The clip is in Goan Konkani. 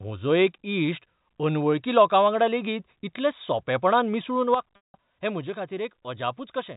म्हजो एक इश्ट अनवळखी लोकावांगडा लेगीत इतलें सोंपेपणान मिसळून वागता, हें म्हजेखातीर एक अजापुच कशें.